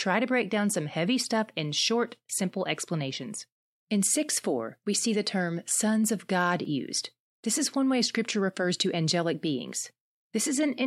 try to break down some heavy stuff in short, simple explanations. In 6 4, we see the term sons of God used. This is one way scripture refers to angelic beings. This is an